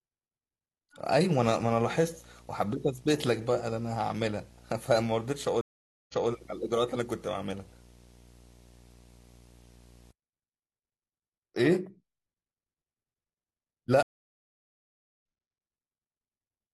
ايوه انا ما انا لاحظت وحبيت اثبت لك بقى اللي انا هعملها فما رضيتش اقول لك على الاجراءات اللي انا كنت بعملها ايه لا